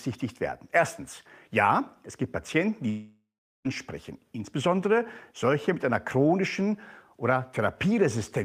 werden. Erstens, ja, es gibt Patienten, die ansprechen, insbesondere solche mit einer chronischen oder therapieresistenten